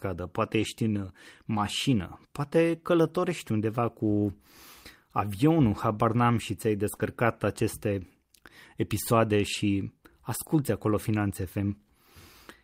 stradă, poate ești în mașină, poate călătorești undeva cu avionul, habar n-am și ți-ai descărcat aceste episoade și asculți acolo Finanțe FM.